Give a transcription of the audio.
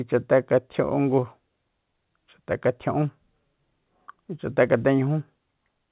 ichatekatjia'ungu ichatekatjia'ún ichatekateñujú